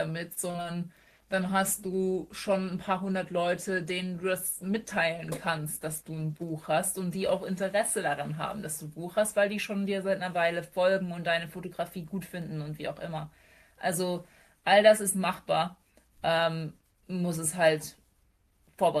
damit, sondern dann hast du schon ein paar hundert Leute, denen du das mitteilen kannst, dass du ein Buch hast und die auch Interesse daran haben, dass du ein Buch hast, weil die schon dir seit einer Weile folgen und deine Fotografie gut finden und wie auch immer. Also all das ist machbar, ähm, muss es halt